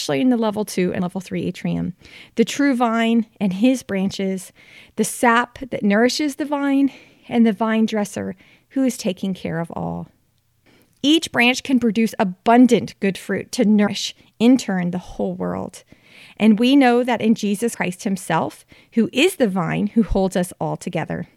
in the level two and level three atrium. The true vine and his branches, the sap that nourishes the vine, and the vine dresser who is taking care of all. Each branch can produce abundant good fruit to nourish, in turn, the whole world. And we know that in Jesus Christ Himself, who is the vine who holds us all together.